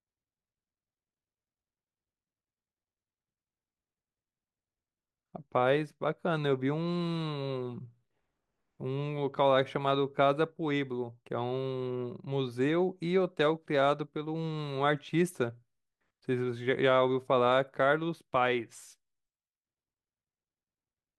Rapaz, bacana. Eu vi um, um local lá chamado Casa Pueblo, que é um museu e hotel criado por um artista. sei se você já, já ouviu falar, Carlos Paes.